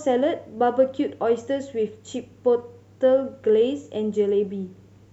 Salad Barbecued Oysters with Chipotle Glaze and Jalebi